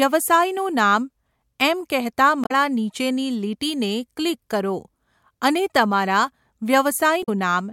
વ્યવસાયનું નામ' એમ કહેતા મથાળા નીચેની લીટીને ક્લિક કરો અને તમારા વ્યવસાયનું નામ